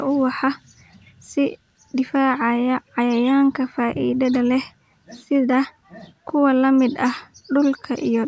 ubaxa ee cidhifyada cayayaanka faa'iidada leh sida kuwa lamid ah dhulka iyo